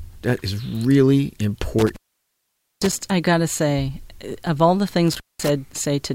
That is really important. I got to say, of all the things said say